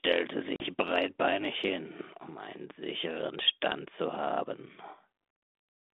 stellte sich breitbeinig hin, um einen sicheren Stand zu haben.